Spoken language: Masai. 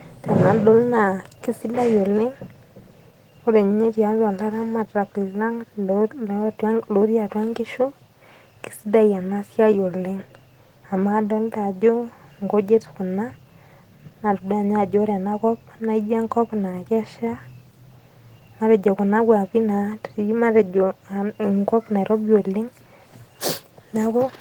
tenadol naa kisidai oleng'. Ore ninye tiatua ilaramatak lang' looti atua inkishu kisidai enaa siai oleng' amu adolita ajo nkujit kuna. Natodua ninye ajo ore enaa kop naa ijo enkop naa kesha matejo kuna kuapi naati matejo enkop nairobi oleng' neeku